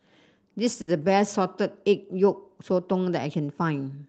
this is the best Salted Egg Yolk Sotong that I can find